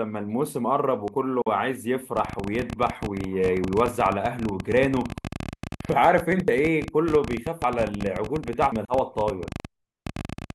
لما الموسم قرب وكله عايز يفرح ويذبح وي- ويوزع على اهله وجيرانه فعارف انت ايه كله بيخاف على العجول بتاعته من الهواء الطاير